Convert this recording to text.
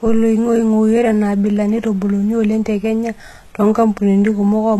Oloing'oing'oi; Ore enaabila neitubuluni oleng te Kenya too nkampunini kumok oo